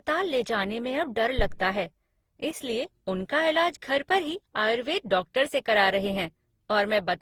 ले जाने में अब डर लगता है, इसलिए उनका इलाज घर पर ही आयुर्वेद डॉक्टर से करा रहे हैं और मैं बता